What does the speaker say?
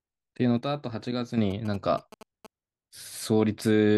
ていうのと、あと8月になんか、創立